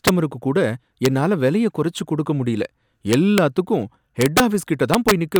கஸ்டமருக்கு கூட என்னால விலைய குறைச்சு கொடுக்க முடியல, எல்லாத்துக்கும் ஹெட் ஆஃபீஸ் கிட்ட தான் போய் நிக்க